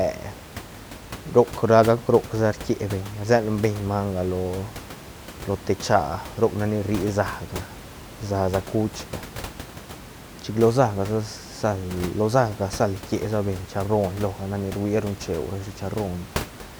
bel roc ra gac roc rkie beñ rsel beñ manga lo te chä roc nac ni rri säga sä sä cuch ga chic lo sä gasa sal lo sä ga sal rkie sabeñ charroñ loga nac ni ruia ruñ cheurashi charroñga